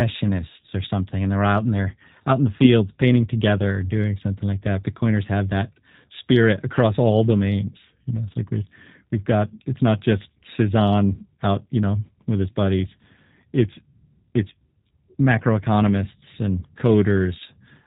impressionists or something, and they're out in their out in the fields painting together doing something like that. Bitcoiners have that spirit across all domains. You know, it's like we've we've got it's not just Cezanne out, you know, with his buddies. It's it's macroeconomists and coders